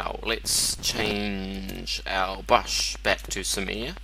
Let's change our brush back to some air.